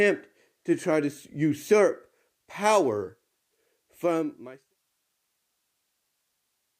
to try to usurp power from myself, Nick, or anybody because